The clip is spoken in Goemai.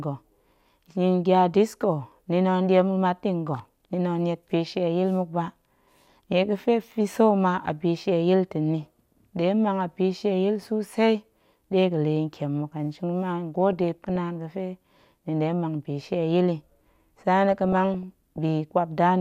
nga̱ nɗa̱a̱n, gya disko ni nong ɗiem mat yi nga̱, ni nong niet bishieyil muk ba, nnie ga̱fe fiso ma a bishieyil ta̱ nni, ɗe mmang a bishieyil susei ɗe ga̱la̱ yi ntiem muk, hen shin ma, hen gode pa̱ naan ga̱fe ni nɗe mmang bishieyil yi, tsa ni ga̱mang biƙwapnda